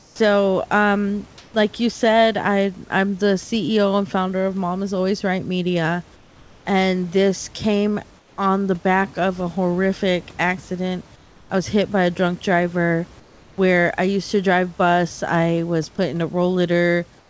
So, um, like you said, I I'm the CEO and founder of Mom is Always Write Media, and this came on the back of a horrific accident. I was hit by a drunk driver where I used to drive bus. I was put in a rollator